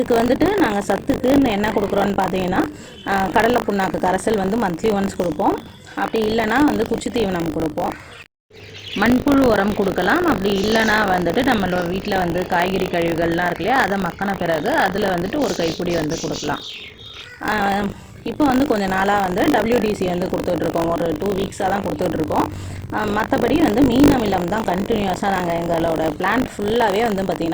இதுக்கு வந்துட்டு நாங்கள் சத்துக்குன்னு என்ன கொடுக்குறோன்னு பார்த்தீங்கன்னா கடலை புண்ணாக்கு கரைசல் வந்து மந்த்லி ஒன்ஸ் கொடுப்போம் அப்படி இல்லைன்னா வந்து குச்சி தீவனம் கொடுப்போம் மண்புழு உரம் கொடுக்கலாம் அப்படி இல்லைன்னா வந்துட்டு நம்மளோட வீட்டில் வந்து காய்கறி கழிவுகள்லாம் இருக்கு இல்லையா அதை மக்கின பிறகு அதில் வந்துட்டு ஒரு கைப்பிடி வந்து கொடுக்கலாம் இப்போ வந்து கொஞ்சம் நாளாக வந்து டபிள்யூடிசி வந்து கொடுத்துட்ருக்கோம் ஒரு டூ வீக்ஸாக தான் கொடுத்துட்ருக்கோம் மற்றபடி வந்து மீனமிலம் தான் கண்டினியூஸாக நாங்கள் எங்களோட பிளான்ட் ஃபுல்லாகவே வந்து பார்த்திங்கன்னா